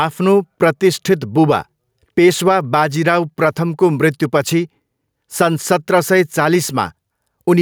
आफ्नो प्रतिष्ठित बुबा पेसवा बाजिराव प्रथमको मृत्युपछि सन् सत्र सय चालिसमा उनी